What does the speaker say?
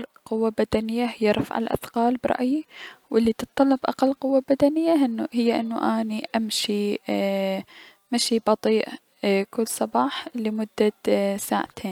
قوة بدنية هي رفع الأثقال برأيي و الي تتطلب اقل قوة بدنية هن هي انو اني امشي اي- مشي بطيء كل صباح لمدة ساعدين.